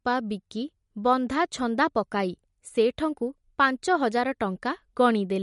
ବିକି, ବନ୍ଧାଛନ୍ଦା ପକାଇ, ଶେଠଙ୍କୁ ପାଞ୍ଚହଜାର ଟଙ୍କା ଗଣିଦେଲେ